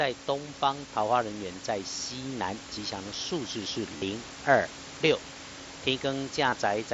在东方，桃花人缘在西南，吉祥的数字是零二六。天光正宅在